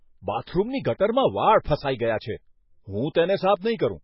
બાથરૂમની ગટરમાં વાળ ફસાઈ ગયા છે. હું તેને સાફ નહીં કરું.